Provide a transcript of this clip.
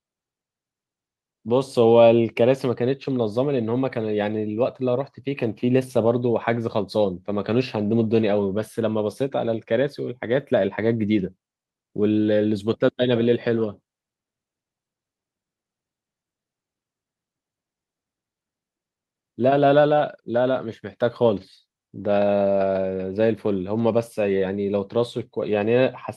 بص هو الكراسي ما كانتش منظمة لأن هما كانوا يعني الوقت اللي أنا رحت فيه كان فيه لسه برضو حجز خلصان فما كانوش هندموا الدنيا قوي بس لما بصيت على الكراسي والحاجات لا الحاجات جديدة والسبوتات باينة بالليل حلوة لا لا لا لا لا لا مش محتاج خالص ده زي الفل هما بس يعني لو ترصوا كو... يعني أنا حسيت